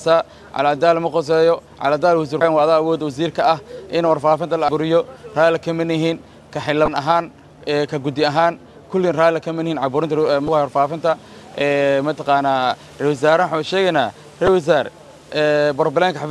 caladaal ma qoseeyo caladaal wasiir ku-xigeen waa adaa awood wasiirka ah in warfaafinta la caburiyo raali kama nihiin ka xildhibaan ahaan ka guddi ahaan kullin raali kama nihiin caburinta lagu hayo warfaafinta mataqaana ra wasaarahan waxaan sheegaynaa ra wasaar barbalanka